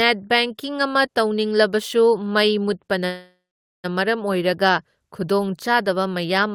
banking ꯑꯃ ꯇꯧꯅꯤꯡꯂꯕꯁꯨ ꯃꯩ ꯃꯨꯠꯄꯅ ꯃꯔꯝ ꯑꯣꯏꯔꯒ ꯈꯨꯗꯣꯡꯆꯥꯗꯕ ꯃꯌꯥꯝ